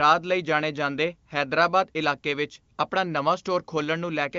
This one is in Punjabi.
ਅਪਰਾਧ ਲਈ ਜਾਣੇ ਜਾਂਦੇ ਹੈਦਰਾਬਾਦ ਇਲਾਕੇ ਵਿੱਚ ਆਪਣਾ ਨਵਾਂ ਸਟੋਰ ਖੋਲ੍ਹਣ ਨੂੰ ਲੈ ਕੇ